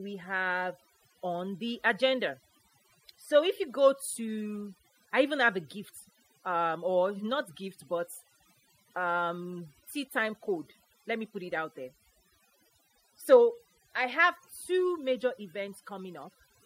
we have on the agenda? So if you go to, I even have a gift, um, or not gift, but um, tea time code. Let me put it out there. So I have two major events coming up.